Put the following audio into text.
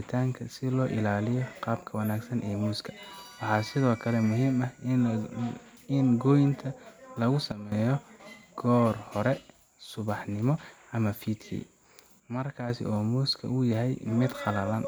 korriinka, si loo ilaaliyo qaabka wanaagsan ee muska. Waxaa sidoo kale muhiim ah in goynta lagu sameeyo goor hore subaxnimo ama fiidkii, markaas oo muska uu yahay mid qallalan